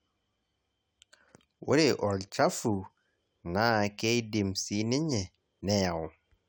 ore olnchafu naa keidim sii ninye neyau.